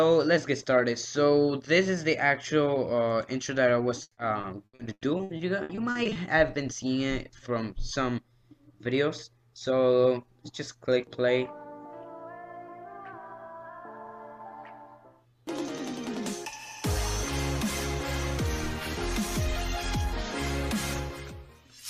let's get started so this is the actual uh, intro that I was uh, going to do you, got, you might have been seeing it from some videos so let's just click play